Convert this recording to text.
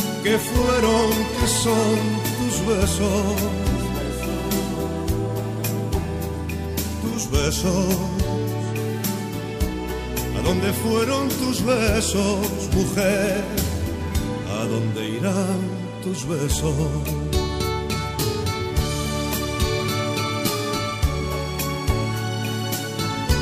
que fueron, que son tus besos, tus besos. ¿A dónde fueron tus besos, mujer? ¿A dónde irán? tus besos.